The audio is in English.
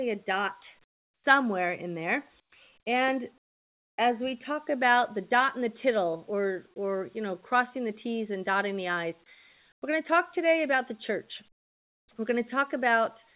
a dot somewhere in there. And as we talk about the dot and the tittle or or you know, crossing the T's and dotting the I's, we're going to talk today about the church. We're going to talk about